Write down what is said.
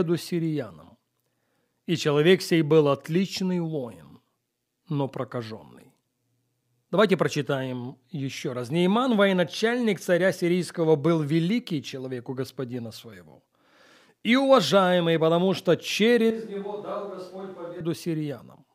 сириянам. И человек сей был отличный воин, но прокаженный. Давайте прочитаем еще раз. Нейман, военачальник царя сирийского, был великий человек у господина своего. И уважаемый, потому что через него дал Господь победу сириянам.